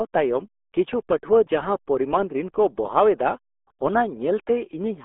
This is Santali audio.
ᱛᱟᱭᱚᱢ ᱠᱤᱪᱷᱩ ᱯᱟᱹᱴᱷᱣᱟᱹ ᱡᱟᱦᱟᱸ ᱯᱚᱨᱤᱢᱟᱱ ᱨᱤᱱ ᱠᱚ ᱵᱚᱦᱟᱣ ᱮᱫᱟ ᱚᱱᱟ ᱧᱮᱞᱛᱮ ᱤᱧᱤᱧ